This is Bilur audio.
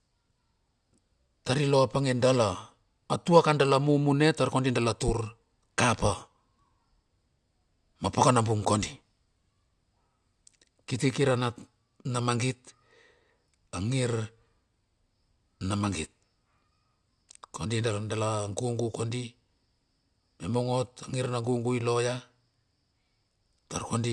Tari loapange dala a tuka dala mumune e tar kodi dala tur kapa ma pakanabung kodi, kiti kir a nat na magit, a angir na magit. Kondi dala nudala gugu kodi. Na bong ot a ngir na gugu ilo ia tar kondi